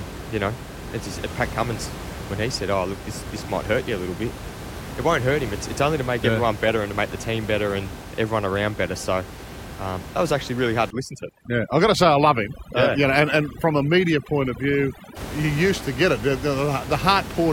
you know as he, Pat Cummins when he said, "Oh look, this this might hurt you a little bit." It won't hurt him. It's it's only to make yeah. everyone better and to make the team better and everyone around better. So. Um, that was actually really hard to listen to. Yeah, I've got to say I love him. Uh, yeah. Uh, you know, and, and from a media point of view, you used to get it. The, the, the, heart poured